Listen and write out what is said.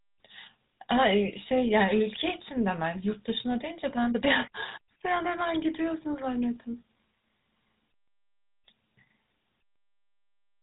Ay, şey yani ülke içinde mi? Hani Yurt dışına deyince ben de bir an, bir an hemen gidiyorsun zannettim.